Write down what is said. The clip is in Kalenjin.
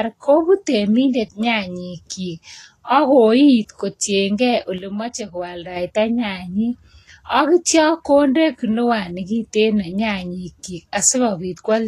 kobut temindet nyanyik chiik ak koit koiyen gee ole moche koaldaita nyanyik ak ityoo koide kinwani kiten nyanyik kyik sikobit